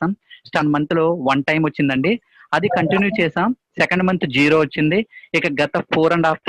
start one month లో one time వచ్చిందండి అది కంటిన్యూ చేసాం సెకండ్ మంత్ జీరో వచ్చింది ఇక గత ఫోర్ అండ్ హాఫ్